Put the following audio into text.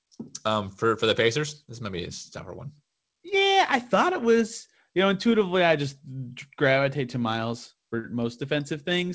um, for for the Pacers? This might be his tougher one. Yeah, I thought it was. You know, intuitively, I just gravitate to Miles for most defensive things.